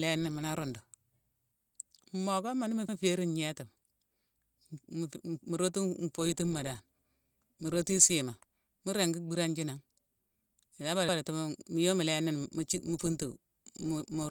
lééni mula rundu. Mmokama ni mu férine ngnétima. Mu-mu rotu-nfoyetima dan, mu rotu isima, mu ringi bhirane ji nan, ila badatimo-wima mulééni mu-mu-thick-mu funtu, mu-mu